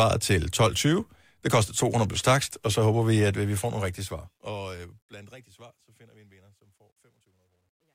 svaret til 1220. Det koster 200 plus takst, og så håber vi, at vi får nogle rigtige svar. Og øh, blandt rigtige svar, så finder vi en vinder, som får 2500 kroner. Ja.